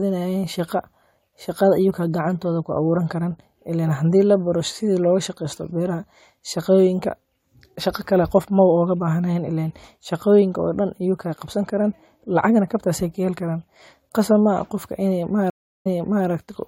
raadinayaan shaqa shaqada iyuu ka gacantooda ku awooran karayr illen handeen la baro. Sidii loogu shaqeysto beera shaqooyinka. Shaqa kale qof mawo oo ga bahaynayn illen shaqooyinka oo dhan iyuu ka qabsan karaan. Lacagna kabta si ay kiil karan. Qofka ma qufka inay maragto